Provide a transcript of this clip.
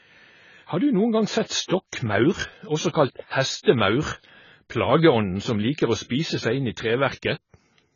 Har du noen gang sett stokkmaur, også kalt hestemaur, plageånden som liker å spise seg inn i treverket?